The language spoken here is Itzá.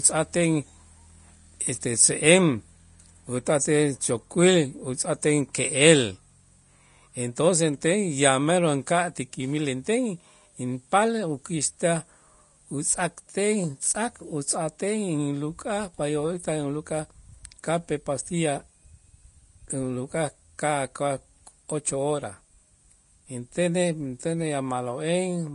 utz'ajten este se'en utatej chokwil utz'ajten ke'el, entonces inten ya mero inka'aj ti kimil inten inpaal ukäxtaj utz'ajten tz'ak utz'ajten inluk'aj b'ay orita inluk'aj kape pastilla inluk'aj cada cua ocho horas, intenej ya ma'lo'en